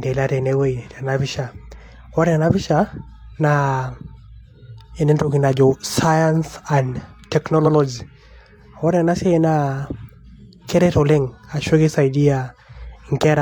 aendelea tenewue tena pisha. ore ena pisha naa enetoki najo science and technology ore ena siai naa keret oleng ashu kisaidia